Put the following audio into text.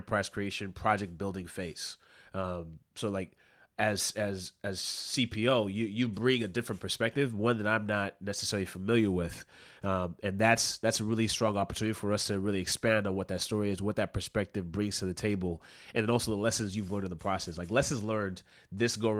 enterprise creation, project building phase. Um, so like as as as CPO, you you bring a different perspective, one that I'm not necessarily familiar with, um, and that's that's a really strong opportunity for us to really expand on what that story is, what that perspective brings to the table, and then also the lessons you've learned in the process. Like lessons learned, this go